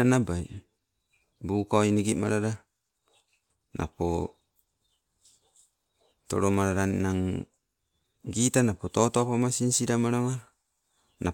nanabai. Buu koi nigi malala, napo tolomalala nnang, gita napo totopamaa, sinsilamalama